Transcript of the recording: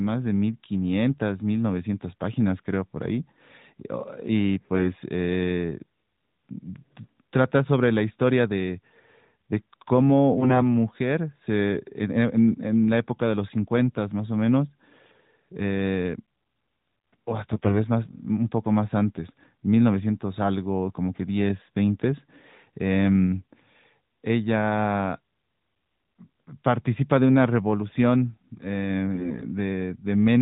más de mil quinientas, mil 1900 páginas creo por ahí y o- y, pues eh, t- trata sobre la historia de, de cómo una mujer se, en, en- en la época de los 50 más o menos eh, o hasta tal vez más, un poco más antes, 1900 algo, como que 10 20, em, ella participa de una revolución eh, de, de